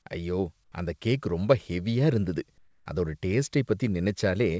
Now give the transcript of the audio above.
ஐயோ! அந்த கேக் ரொம்ப ஹெவியா இருந்தது, அதோட டேஸ்டை பத்தி நினைச்சாலே